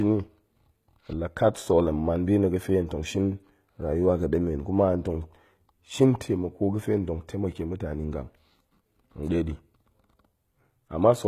shini, hen la kat sool hen man bi na̱ ga̱ fe hen tong shin rayuwa ga̱ ɗemen kuma hen tong shin taimako ga̱ fe hen tong taimake mutane ngam nɗeɗi, ama sool